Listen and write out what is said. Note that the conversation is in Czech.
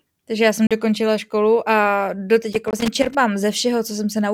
takže já jsem dokončila školu a doteď jako vlastně čerpám ze všeho, co jsem se